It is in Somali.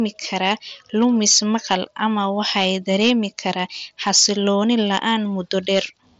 karaan lumis maqal ama waxay dareemi karaan xasillooni la'aan muddo dheer.